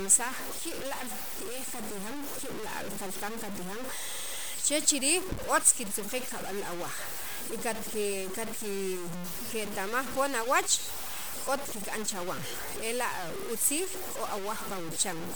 ki' b'la' ti'e'j katijan ki' b'la' kaltan katijan che chirij otz kitzuqek kab'an awaj y kake katkiketamaj pon awach k'ot kikb'an chawan ela' utzil k'o awaj pa awuchan,